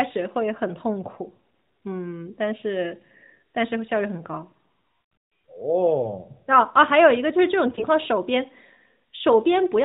始会很痛苦，嗯，但是但是效率很高。哦，啊啊，还有一个就是这种情况，手边手边不